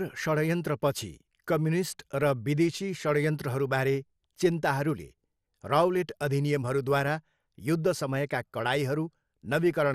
षडयन्त्रपछि communist र विदेशी षड्यन्त्रहरूबारे चिन्ताहरूले राउलेट अधिनियमहरूद्वारा युद्ध समयका कडाइहरू नवीकरण